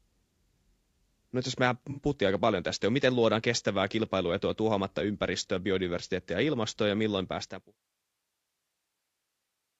No, jos mehän puhuttiin aika paljon tästä jo, miten luodaan kestävää kilpailuetua tuhoamatta ympäristöä, biodiversiteettiä ja ilmastoa ja milloin päästään puheista konkreettisiin näyttöihin. No tuossa itse asiassa sivuttiin